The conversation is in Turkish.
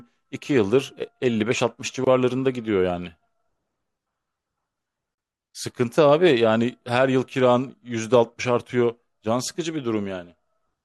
2 yıldır e, 55-60 civarlarında gidiyor yani. Sıkıntı abi yani her yıl kiran %60 artıyor. Can sıkıcı bir durum yani.